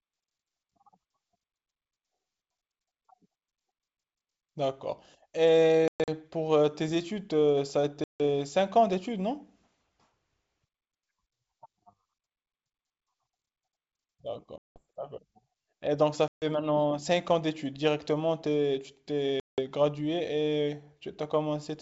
D'accord. Et pour euh, tes études, euh, ça a été 5 ans d'études, non? D'accord. D'accord. Et donc, ça maintenant 5 ans d'études. Directement, t'es- tu t'es gradué et tu as commencé